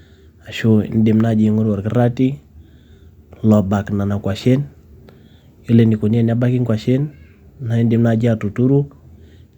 ashu idim naaji aing`oru orkirrati lobak nena kuashen. Yiolo eneikoni tenebaki nkuashen naa idim naaji atuturu